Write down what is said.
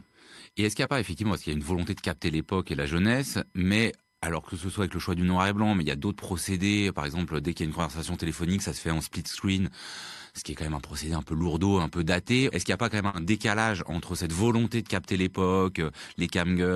Et est-ce qu'il n'y a pas effectivement, parce qu'il y a une volonté de capter l'époque et la jeunesse, mais alors que ce soit avec le choix du noir et blanc, mais il y a d'autres procédés. Par exemple, dès qu'il y a une conversation téléphonique, ça se fait en split screen, ce qui est quand même un procédé un peu lourdeau, un peu daté. Est-ce qu'il n'y a pas quand même un décalage entre cette volonté de capter l'époque, euh, les camgirls,